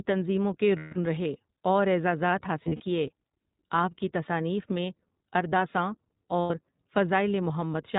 تنظیموں کے رکن رہے اور اعزازات حاصل کئے آپ کی تصانیف میں ارداساں اور فضائل محمد